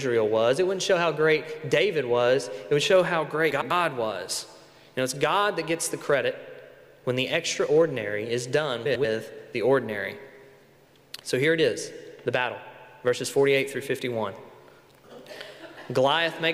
Israel was, it wouldn't show how great David was, it would show how great God was. Now, it's God that gets the credit when the extraordinary is done with the ordinary. So here it is the battle, verses 48 through 51. Goliath makes